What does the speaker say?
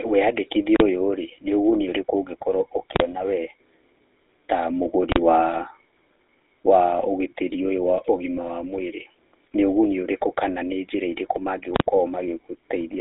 wĩyandĩkithia ũyũ-rĩ, nĩ ũguni ũrĩkũ ũngĩkorwo ũkĩona wee ta mũgũri wa wa ũgitĩri ũyũ wa ũgima wa mwĩrĩ. Nĩ ũguni ũrĩkũ kana nĩ njĩra irĩkũ mangĩgũkorwo magĩgũteithia